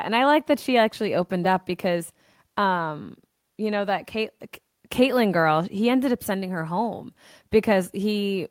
and I like that she actually opened up because, um, you know that Kate. Caitlyn girl, he ended up sending her home because he